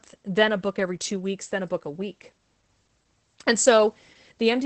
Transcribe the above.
then a book every two weeks, then a book a week. And so the MDM